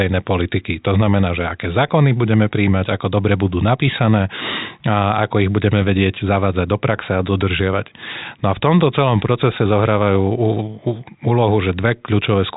verejné politiky. To znamená, že aké zákony budeme príjmať, ako dobre budú napísané a ako ich budeme vedieť zavádzať do praxe a dodržiavať. No a v tomto celom procese zohrávajú úlohu, že dve kľúčové